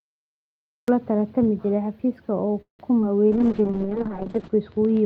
kula tartami jiray xafiiska oo uu ku maaweelin jiray meelaha ay dadku isugu